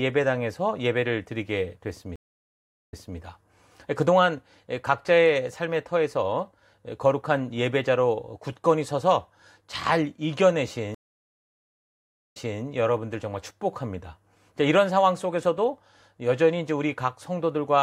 예배당에서 예배를 드리게 됐습니다. 그동안 각자의 삶의 터에서 거룩한 예배자로 굳건히 서서 잘 이겨내신 여러분들 정말 축복합니다. 이런 상황 속에서도 여전히 이제 우리 각 성도들과